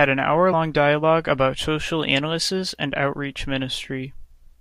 an hour-long dialogue about social analysis and outreach ministry.